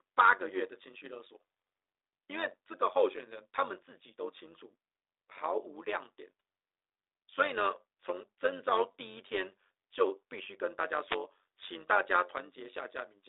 八个月的情绪勒索，因为这个候选人他们自己都清楚，毫无亮点，所以呢，从征召第一天就必须跟大家说。请大家团结下架民进